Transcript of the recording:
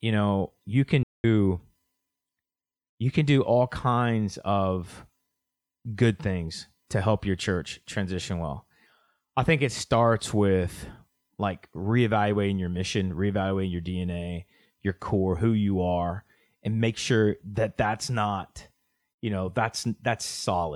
you know, you can do you can do all kinds of good things to help your church transition well? I think it starts with like reevaluating your mission, reevaluating your DNA, your core, who you are, and make sure that that's not, you know, that's that's solid.